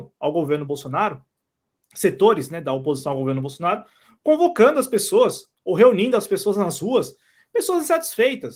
ao governo Bolsonaro, setores né, da oposição ao governo Bolsonaro, convocando as pessoas ou reunindo as pessoas nas ruas, pessoas insatisfeitas.